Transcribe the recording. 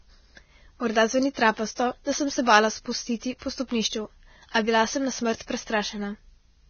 Morda zveni trapasto, da sem se bala spustiti po stopnišču, a bila sem na smrt prestrašena.